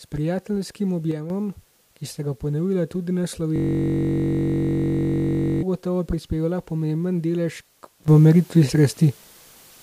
S prijateljskim objemom, ki sta ga ponovila tudi na slovesni gotovo prispevala pomemben delež k pomiritvi strasti.